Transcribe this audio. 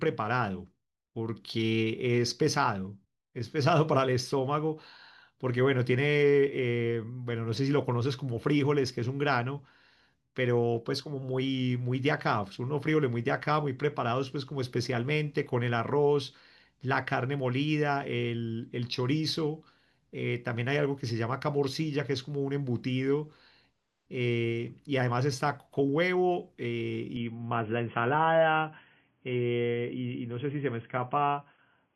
preparado, porque es pesado. Es pesado para el estómago, porque bueno, tiene, eh, bueno, no sé si lo conoces como frijoles, que es un grano pero pues como muy, muy de acá, pues, unos frijoles muy de acá, muy preparados pues como especialmente con el arroz, la carne molida, el, el chorizo, eh, también hay algo que se llama acá morcilla, que es como un embutido eh, y además está con huevo eh, y más la ensalada eh, y, y no sé si se me escapa